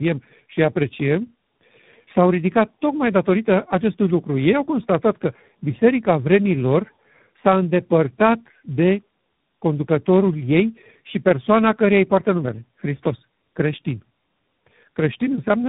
și îi apreciem, s-au ridicat tocmai datorită acestui lucru. Ei au constatat că biserica vremii lor s-a îndepărtat de conducătorul ei și persoana care îi poartă numele, Hristos, creștin. Creștin înseamnă